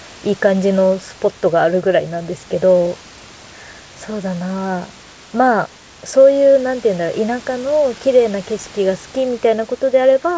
いい感じのスポットがあるぐらいなんですけど、そうだな。まあ、そういう、なんて言うんだろう、田舎の綺麗な景色が好きみたいなことであれ